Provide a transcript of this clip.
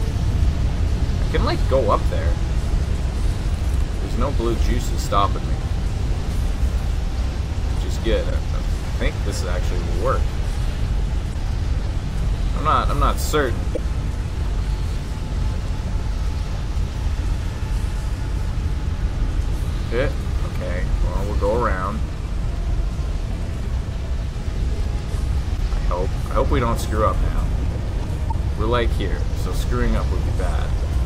I can like go up there. There's no blue juices stopping me. Which is good. I, I think this actually will work. I'm not I'm not certain don't screw up now. We're like here, so screwing up would be bad.